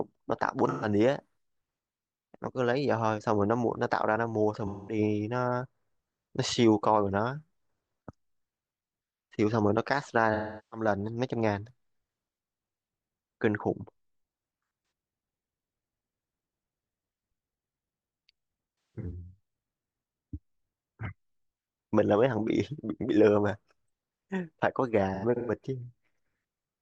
nó tạo bốn lần gì á nó cứ lấy vậy thôi xong rồi nó mua nó tạo ra nó mua xong đi nó nó siêu coi của nó siêu xong rồi nó cast ra là lần mấy trăm ngàn kinh khủng ừ. mình là mấy thằng bị, bị bị lừa mà phải có gà mới có vịt chứ